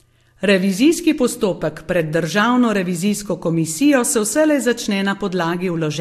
Revizijski postopek pred državno revizijsko komisijo se vselej začne na podlagi